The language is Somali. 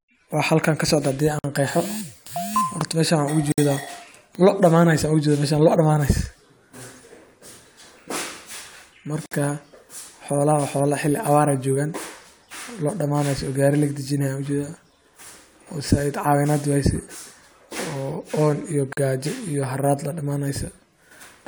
Waxa halkan ka socdo hadan qexo, loc damaneso loc damaneso aayan u jedaa Abaartu waa masiibo dabiici ah oo dhacda marka roob la’aan iyo kuleyl daran ay saameeyaan deegaan muddo dheer. Abaartu waxay keentaa biyo la’aan, dhul engeg, beero iyo daaq sinaba u baxayn,